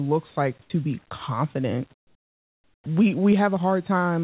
looks like to be confident we we have a hard time